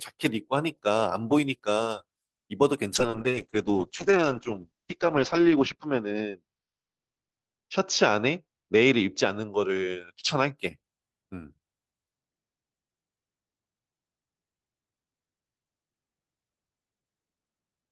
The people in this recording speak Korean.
자켓 입고 하니까 안 보이니까 입어도 괜찮은데 그래도 최대한 좀 핏감을 살리고 싶으면은 셔츠 안에 레이를 입지 않는 거를 추천할게. 음.